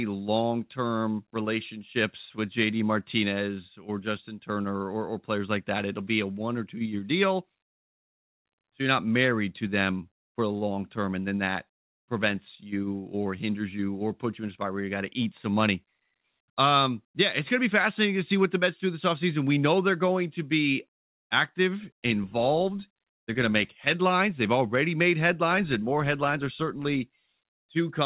long-term relationships with JD Martinez or Justin Turner or, or players like that. It'll be a one or two-year deal, so you're not married to them for a long term, and then that prevents you or hinders you or puts you in a spot where you got to eat some money. Um, yeah, it's going to be fascinating to see what the Mets do this offseason. We know they're going to be active, involved they're going to make headlines. They've already made headlines, and more headlines are certainly to come.